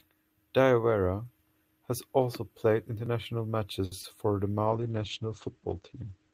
Diawara has also played international matches for the Mali national football team.